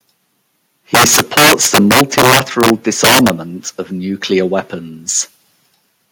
He supports the multilateral disarmament of nuclear weapons.